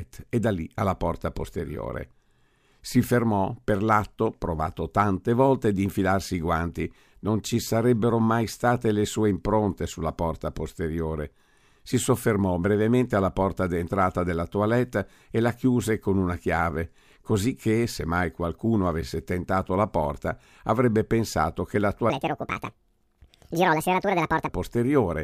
e da lì alla porta posteriore. Si fermò per l'atto, provato tante volte di infilarsi i guanti. Non ci sarebbero mai state le sue impronte sulla porta posteriore. Si soffermò brevemente alla porta d'entrata della toilette e la chiuse con una chiave, così che, se mai qualcuno avesse tentato la porta, avrebbe pensato che la toilette era occupata girò la serratura della porta posteriore